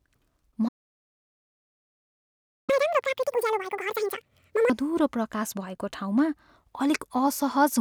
"मलाई राम्रो प्राकृतिक उज्यालो भएको घर चाहिन्छ, म मधुरो प्रकाश भएको ठाउँमा अलिक असहज